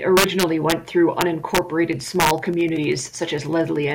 originally went through unincorporated small comminities such as Leslie and